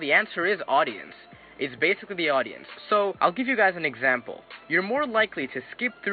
the answer is audience. It's basically the audience. So I'll give you guys an example. You're more likely to skip